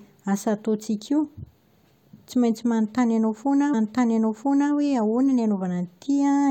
asa ataontsika io. Tsy maintsy manontany anao foana aho hoe ahoana ny hanaovana an'ity an,